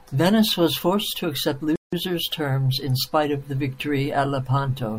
Venice was forced to accept loser's terms in spite of the victory at Lepanto.